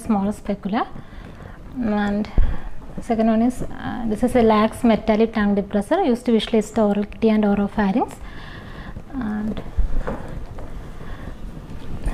small specula and second one is uh, this is a Lack's metallic tongue depressor used to visualize the oral cavity and oropharynx and